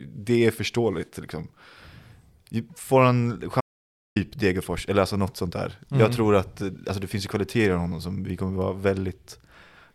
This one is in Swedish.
det är förståeligt. Liksom. Får han chansen typ Degerfors, eller alltså något sånt där. Mm. Jag tror att eh, alltså, det finns ju kvaliteter i honom som vi kommer vara väldigt